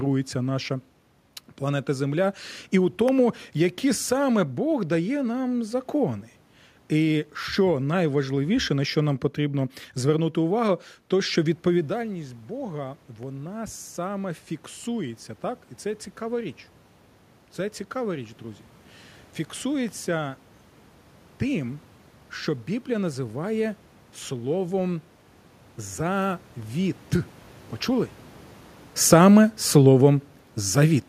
керується наша планети Земля, і у тому, які саме Бог дає нам закони. І що найважливіше, на що нам потрібно звернути увагу, то що відповідальність Бога вона саме фіксується, так? І це цікава річ. Це цікава річ, друзі. Фіксується тим, що Біблія називає словом завіт. Почули? Саме словом завіт.